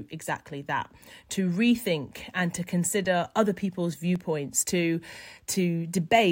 exactly that to rethink and to consider other people's viewpoints, to, to debate